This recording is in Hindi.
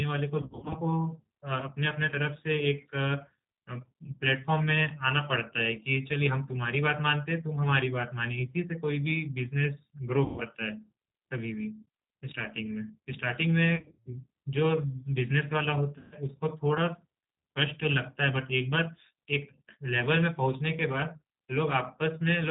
वाले को दोनों को अपने अपने तरफ से एक प्लेटफॉर्म में आना पड़ता है कि चलिए हम तुम्हारी बात मानते हैं तुम हमारी बात माने इसी से कोई भी बिजनेस ग्रो करता है कभी भी स्टार्टिंग में स्टार्टिंग में जो बिजनेस वाला होता उसको थोड़ा कष्ट लगता है बट एक बार एक लेवल में पहुंचने के बाद लोग आपस में लोग